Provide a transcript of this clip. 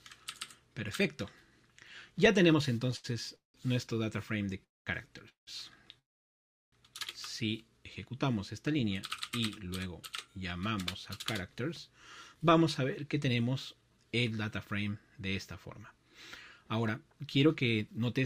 Perfecto. Ya tenemos entonces nuestro data frame de characters. Si ejecutamos esta línea y luego llamamos a characters, vamos a ver que tenemos el data frame de esta forma. Ahora, quiero que notes